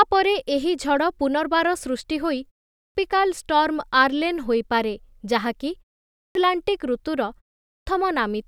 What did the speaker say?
ତା'ପରେ ଏହି ଝଡ଼ ପୁନର୍ବାର ସୃଷ୍ଟି ହୋଇ ଟ୍ରପିକାଲ୍ ଷ୍ଟର୍ମ ଆର୍ଲେନ୍ ହୋଇପାରେ, ଯାହାକି ଆଟଲାଣ୍ଟିକ୍ ଋତୁର ପ୍ରଥମ ନାମିତ